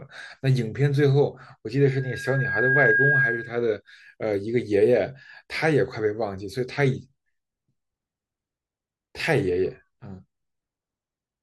了。那影片最后，我记得是那个小女孩的外公还是她的呃一个爷爷，他也快被忘记，所以他以太爷爷，嗯，